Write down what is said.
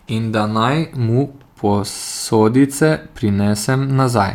In da naj mu posodice prinesem nazaj.